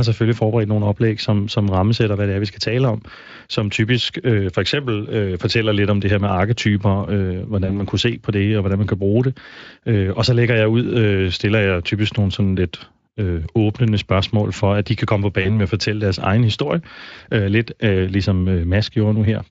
selvfølgelig forberedt nogle oplæg, som, som rammesætter, hvad det er, vi skal tale om, som typisk øh, for eksempel øh, fortæller lidt om det her med arketyper, øh, hvordan man kunne se på det, og hvordan man kan bruge det. Øh, og så lægger jeg ud, øh, stiller jeg typisk nogle sådan lidt øh, åbnende spørgsmål for, at de kan komme på banen med at fortælle deres egen historie. Øh, lidt øh, ligesom øh, Mask gjorde nu her.